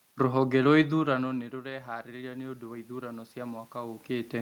Rũhonge rwa ithurano nĩ rũreharĩria nĩũndũ wa ithurano cia mwaka ũkĩte